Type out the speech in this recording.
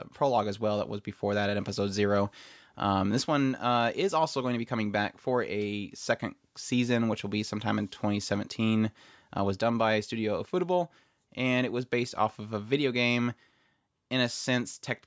prologue as well that was before that at episode zero. Um, this one uh, is also going to be coming back for a second season, which will be sometime in 2017. Uh, was done by Studio ufotable, and it was based off of a video game. In a sense, technically,